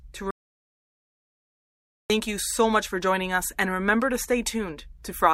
to Thank you so much for joining us, and remember to stay tuned to Frost